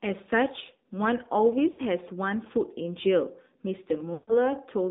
as such one always has one foot in jail Mister Mueller told